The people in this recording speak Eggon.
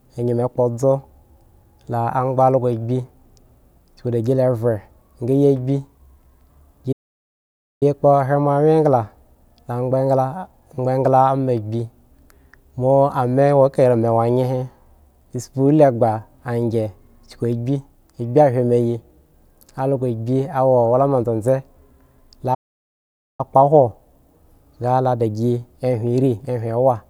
enyema kpotso la angba algo agbi chuku da gi la phen nga yi agbi gi kpo hre moawye engla la angba engla anga engla ama agbi moa a ma wo eka me wo nye he etspi in egba angyen dinku agbi agbi wen me ayi also agbi awo owlama ma dzedze la kpohwo nga lo da gi hwen rii a hwen wa